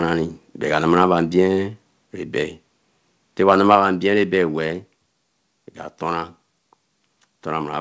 ma lama bae mbia abie weeh, nka toran aba